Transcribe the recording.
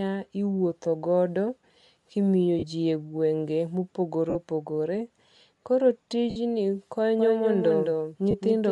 iwuotho godo kimiyo gwenge mopogore opogore. Koro tijni konyo mondo nyithindo